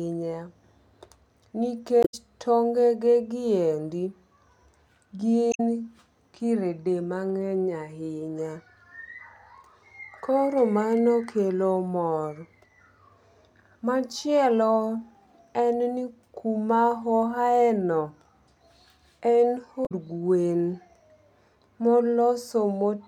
nikech tongegegiendi gin krede mang'eny ahinya koro manokelo mor. Machielo en ni kuma ohaeno en hod gwen moloso